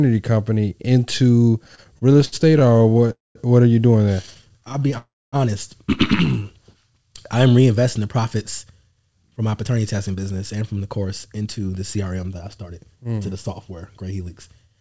company into real estate, or what? What are you doing there? I'll be honest. I am reinvesting the profits from my paternity testing business and from the course into the CRM that I started, mm. to the software, Gray Helix